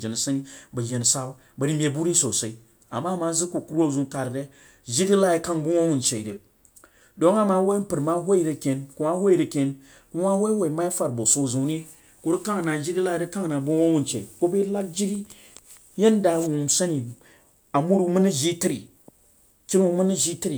jem nsah bag jena jahna bag rəg meb bo ri sosai. Ama zag kukunurwhi zoun kad re yei jiri naghi kan bu wuha a wunshi rag, dong ama woi mpar ma hwui rag ken kuma hwo rəg keni kuma hwoihwoi mma ye fad gwp zoum ri. Ku rəg keng nal jiri naghi rəg kanf nah bu wuh awunshe. Ku bai nag jiei yadda a wuh nsahni amud wuh man rəg jii tari kii wuhma vas jii tari